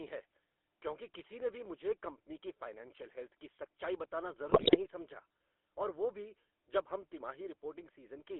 है, क्योंकि किसी ने भी मुझे कंपनी की फ़ाइनेंशियल हेल्थ की सच्चाई बताना ज़रूरी नहीं समझा और वह भी जब हम तिमाही रिपोर्टिंग सीज़न के